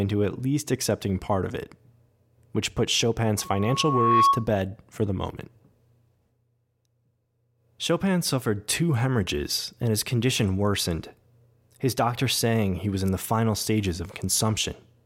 into at least accepting part of it, which put Chopin's financial worries to bed for the moment. Chopin suffered two hemorrhages and his condition worsened, his doctor saying he was in the final stages of consumption.